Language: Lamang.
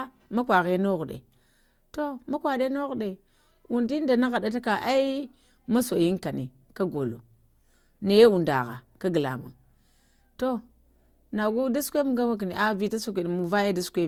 əh məkwəghə nughuɗə tu məkwəɗə noghuŋdə tu məkwəɗə nughuŋɗa uŋdinɗə nəghədətə kəm əɓ masoyinka nə kəgolo, nəyə uŋdəghə kəgu lamuŋm ta nogo da sukwəɗə ngəwə kuŋnə əh-vitə shəkuɗe də